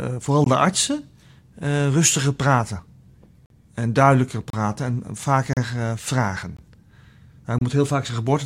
vooral de artsen eh, rustiger praten. En duidelijker praten en vaker eh, vragen. Hij moet heel vaak zijn